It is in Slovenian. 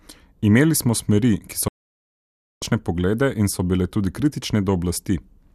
Imeli smo smeri, ki so različne poglede in so bile tudi kritične do oblasti.